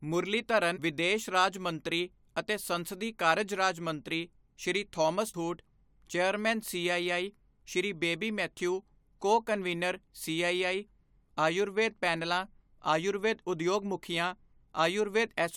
ਮੁਰਲੀਧਰਨ, ਵਿਦੇਸ਼ ਰਾਜ ਮੰਤਰੀ ਅਤੇ ਸੰਸਦੀ ਕਾਰਜ ਰਾਜ ਮੰਤਰੀ, Shri Thomas Muthoot, chairman, CII, Shri Baby Mathew, co convener, CII Ayurveda ਪੈਨਲਾਂ, ਆਯੁਰਵੇਦ ਉਦਯੋਗ ਮੁਖੀਆਂ, ਆਯੁਰਵੇਦ